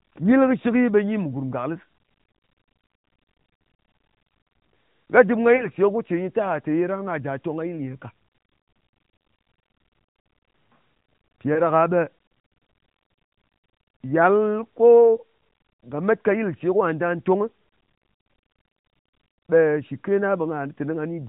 yɨl kɨshɨk ɓe nyi mɨ gùrm gàklɨs. Gha dɨm ka ce ko go ce nyɨ ta gha tè ye tè, rang ɗa jà tong ka yɨl nyi-e ka. Mpi ɗa ɗaka ɓe yal ko nga met ka yɨl ce kwa nga nda tongɨ ɓe shɨ ke na ɓe nga lɨ teni nga ni